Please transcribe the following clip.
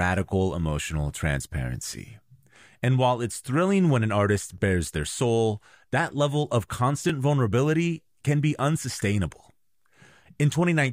radical emotional transparency. And while it's thrilling when an artist bears their soul, that level of constant vulnerability can be unsustainable. In 2019,